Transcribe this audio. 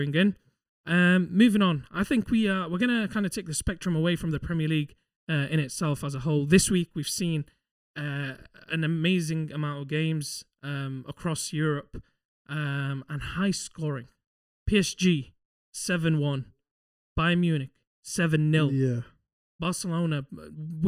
bring in. Um, moving on, I think we are we're gonna kind of take the spectrum away from the Premier League uh, in itself as a whole. This week we've seen uh, an amazing amount of games um, across Europe um, and high scoring. PSG seven one Bayern Munich, 7 0. Yeah. Barcelona uh, winning